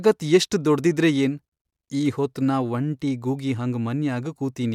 ಜಗತ್ ಎಷ್ಟ್ ದೊಡ್ಡ್ದಿದ್ರೆ ಏನ್ ಈ ಹೊತ್ ನಾ ವಂಟಿ ಗೂಗಿ ಹಂಗ್ ಮನ್ಯಾಗ್ ಕೂತಿನಿ.